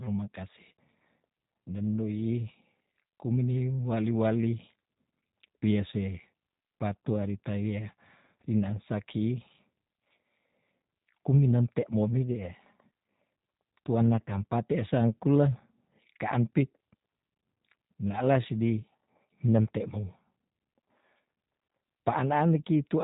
Terumakase ndendoi kumini wali wali piase patuari tawea rinaasaki kuminante momidee tuana kaampa te sangkula kaampit mina alas di minantemou paanaan kitu